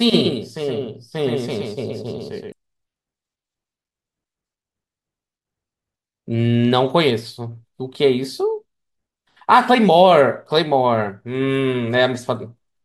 Sim, sim, sim, sim, sim, sim, sim. Não conheço. O que é isso? Ah, Claymore! Claymore. Hum, é a minha espada